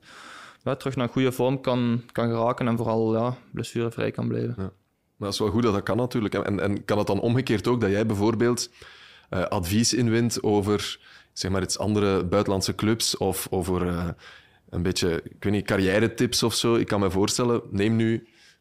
terug naar een goede vorm kan, kan geraken en vooral ja, blessurevrij kan blijven. Ja. Maar dat is wel goed dat dat kan natuurlijk. En, en kan het dan omgekeerd ook dat jij bijvoorbeeld eh, advies inwint over zeg maar iets andere buitenlandse clubs of over eh, een beetje, ik weet niet, carrière-tips of zo? Ik kan me voorstellen, neem nu